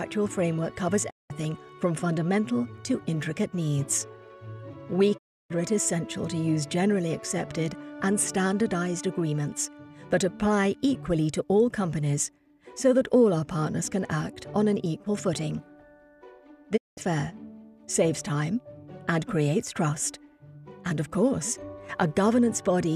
framework covers everything from fundamental to intricate needs. We it essential to use generally accepted and standardized agreements that apply equally to all companies so that all our partners can act on an equal footing. This fair saves time, and creates trust. And of course, a governance body